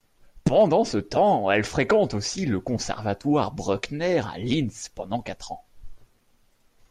Pendant ce temps, elle fréquente aussi le Conservatoire Bruckner à Linz pendant quatre ans.